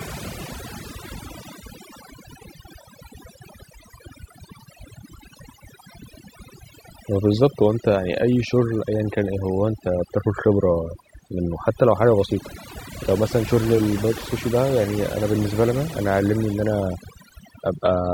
هو بالظبط هو انت يعني اي شغل ايا كان ايه هو انت بتاخد خبره منه حتى لو حاجه بسيطه لو مثلا شغل البايت السوشي ده يعني انا بالنسبه لنا انا علمني ان انا ابقى